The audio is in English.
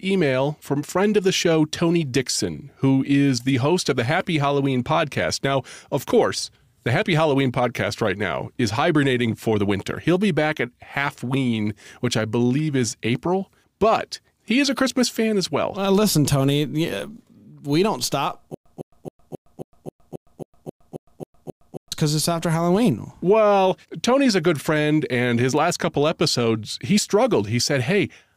email from friend of the show, Tony Dixon, who is the host of the Happy Halloween podcast. Now, of course, the Happy Halloween podcast right now is hibernating for the winter. He'll be back at Halfween, which I believe is April, but he is a Christmas fan as well. Uh, listen, Tony, we don't stop. because it's after Halloween. Well, Tony's a good friend, and his last couple episodes, he struggled. He said, Hey,